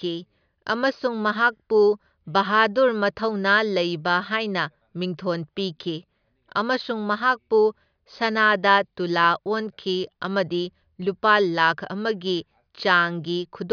ꯑꯃꯁꯨꯡ ꯃꯍꯥꯛꯄꯨ ꯕꯍꯥꯗꯨꯔ ꯃꯊꯧꯅꯥ ꯂꯩꯕ ꯍꯥꯢꯅ ꯃꯤꯡꯊꯣꯟ ꯄꯤꯈꯤ ꯑꯃꯁꯨꯡ ꯃꯍꯥꯛꯄꯨ ꯁꯅꯥꯗ ꯇꯨꯂꯥ ꯑꯣꯟꯈꯤ ꯑꯃꯗꯤ ꯂꯨꯄꯥ ꯂꯥꯛꯈ ꯑꯃꯒꯤ ꯆꯥꯡꯒꯤ